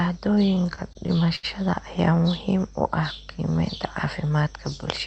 Shahaadooyinka dhimashada ayaa muhiim u ah qiimeynta caafimaadka bulshada.